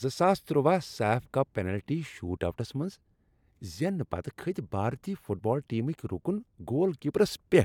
زٕساس تُرٛواہ SAFF cup penalty shootouts منٛز زیننہٕ پتہٕ کھٔتۍ بھارتی فٹ بال ٹیمٕکۍ رکن گول کیپرَس پیٹھ